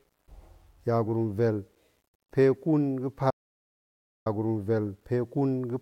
yagurum vel pe ƙun ga̱ paat, yagurum vel pe ƙun ga̱